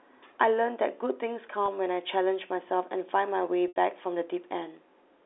I learnt that good things come when I challenge myself and find my way back from the deep end